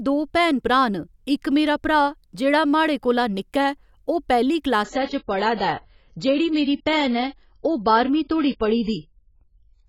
दो भैन भ्रा न इक मेरा भ्रा जेह्ड़ा माड़े कोला निक्का ऐ ओह् पैह्‌ली क्लासै च पढ़ै दा ऐ जेह्ड़ी मेरी भैन ऐ ओह् बाह्‌रमीं धोड़ी पढ़ी दी